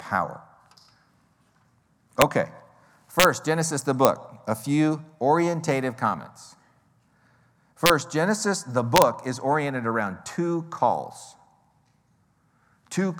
power. Okay, first, Genesis the book, a few orientative comments. First, Genesis, the book, is oriented around two calls. Two